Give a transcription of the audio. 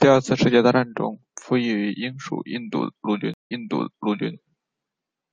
第二次世界大战中服役于英属印度陆军。